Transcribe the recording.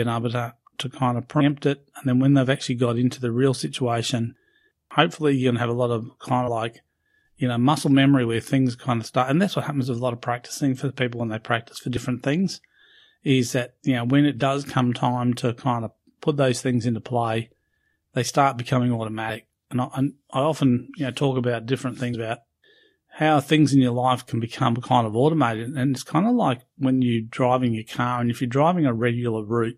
been able to, to kind of preempt it. And then when they've actually got into the real situation, hopefully you're going to have a lot of kind like you know, muscle memory where things kind of start. And that's what happens with a lot of practicing for people when they practice for different things is that, you know, when it does come time to kind of put those things into play, they start becoming automatic. And I, and I often, you know, talk about different things about how things in your life can become kind of automated. And it's kind of like when you're driving your car, and if you're driving a regular route